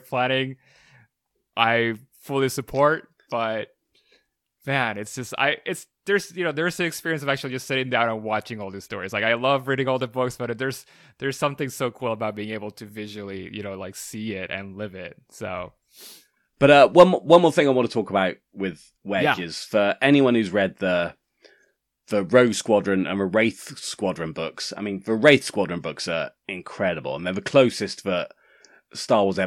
planning, I fully support, but man, it's just I it's there's you know there's the experience of actually just sitting down and watching all these stories. Like I love reading all the books, but there's there's something so cool about being able to visually you know like see it and live it. So. But uh, one one more thing I want to talk about with Wedge yeah. is for anyone who's read the the Rogue Squadron and the Wraith Squadron books. I mean, the Wraith Squadron books are incredible, and they're the closest that Star Wars ever